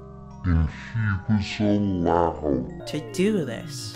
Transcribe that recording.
and he was allowed to do this.